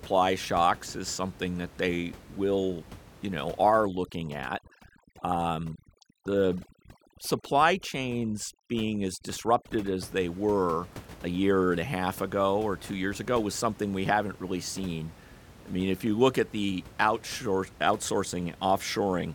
supply shocks is something that they will you know, are looking at. Um, the supply chains being as disrupted as they were a year and a half ago or two years ago was something we haven't really seen. I mean, if you look at the outsourcing, outsourcing offshoring